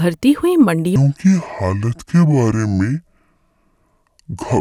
ابھرتی ہوئی منڈیوں کی حالت کے بارے میں